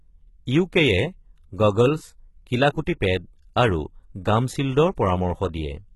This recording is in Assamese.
ইউ.কে.-য়ে গগলচ, কিলাকুটি পেড আৰু গাম শ্বিল্ডৰ পৰামৰ্শ দিয়ে।